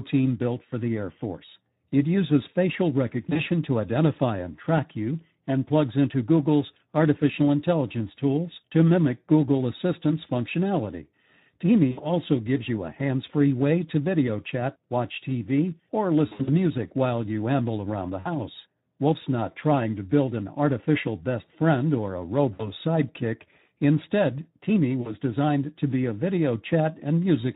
built for the Air Force. It uses facial recognition to identify and track you and plugs into Google's artificial intelligence tools to mimic Google Assistant's functionality. Temi also gives you a hands-free way to video chat, watch TV, or listen to music while you amble around the house. Wolf's not trying to build an artificial best friend or a robo sidekick. Instead, Temi was designed to be a video chat and music